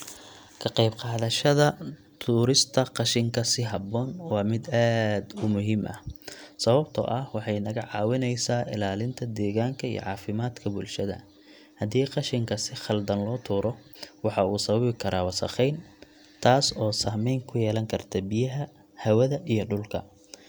Ka qayb qaadashada tuurista qashinka si habboon waa mid aad u muhiim ah, sababtoo ah waxay naga caawineysaa ilaalinta deegaanka iyo caafimaadka bulshada. Haddii qashinka si khaldan loo tuuro, waxa uu sababi karaa wasakheyn, taas oo saameyn ku yeelan karta biyaha, hawada, iyo dhulka.